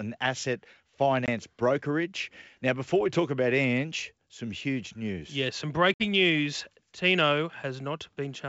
and asset finance brokerage. Now, before we talk about Ange, some huge news. Yes, yeah, some breaking news. Tino has not been